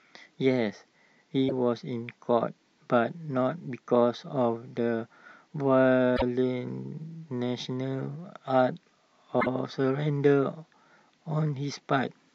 yes he was in court but not because of the act of surrender on his part